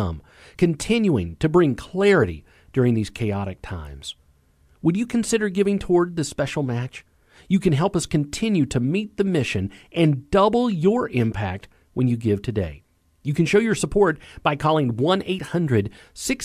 come, continuing to bring clarity during these chaotic times. Would you consider giving toward this special match? You can help us continue to meet the mission and double your impact when you give today. You can show your support by calling 1 800